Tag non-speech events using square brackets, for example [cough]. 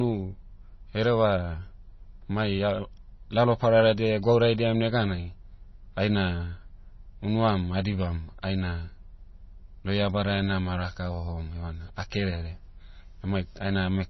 unu, hereva, mai ao- lalo pararadia [hesitation] gwauraidiam neganai, aina, unuam adibam aina, lohiabada enam ah raka ohom evana ah kerere. Emai- aina ame